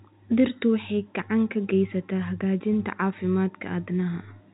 Dhirtu waxay gacan ka geysataa hagaajinta caafimaadka aadanaha.